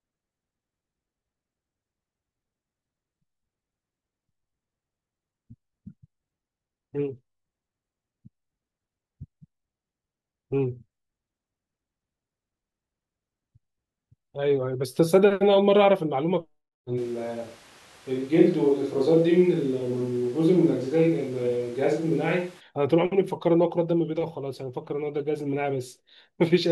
مم. مم. ايوه ايوه بس تصدق انا اول مره اعرف المعلومه ال- الجلد والافرازات دي من ال... من جزء من اجزاء الج- الجهاز المناعي انا طول عمري مفكر ان هو كرات دم بيضاء وخلاص انا مفكر ان هو ده الجهاز المناعي بس مفيش